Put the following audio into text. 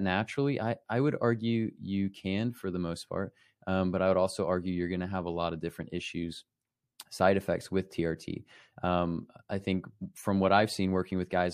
naturally? I, I would argue you can for the most part, um, but I would also argue you're going to have a lot of different issues side effects with TRT. Um, I think from what I've seen working with guys